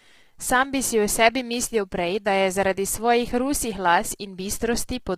Sam bi si o sebi mislil prej, da je zaradi svojih rusih las in bistrosti